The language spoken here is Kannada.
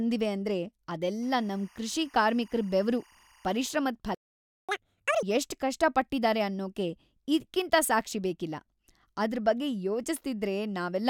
ಬಂದಿವೆ ಅಂದ್ರೆ ಅದೆಲ್ಲ ನಮ್‌ ಕೃಷಿ ಕಾರ್ಮಿಕ್ರ ಬೆವರು, ಪರಿಶ್ರಮದ್‌ ಫಲ.. ಅವ್ರು ಎಷ್ಟ್ ಕಷ್ಟ ಪಟ್ಟಿದಾರೆ ಅನ್ನೋಕೆ ಇದ್ಕಿಂತ ಸಾಕ್ಷಿ ಬೇಕಿಲ್ಲ. ಅದ್ರ್‌ ಬಗ್ಗೆ ಯೋಚಿಸ್ತಿದ್ರೆ ನಾವೆಲ್ಲ